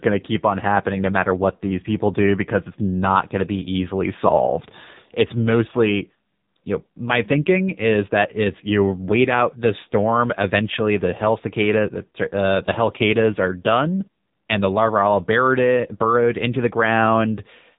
going to keep on happening no matter what these people do because it's not going to be easily solved. It's mostly, you know, my thinking is that it's you wait out the storm. Eventually, the hell cicada, uh, the hell cicadas are done, and the larvae are all buried it, burrowed into the ground